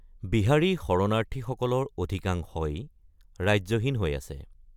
বিহাৰী শৰণাৰ্থীসকলৰ অধিকাংশই ৰাজ্যহীন হৈ আছে।